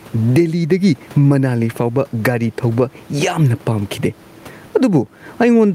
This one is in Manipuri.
ꯗꯤꯜꯂꯤꯗꯒꯤ ꯃꯅꯥꯂꯤ ꯐꯥꯎꯕ ꯒꯥꯔꯤ ꯊꯧꯕ ꯌꯥꯝꯅ ꯄꯥꯝꯈꯤꯗꯦ, ꯑꯗꯨꯕꯨ ꯑꯩꯉꯣꯟꯗ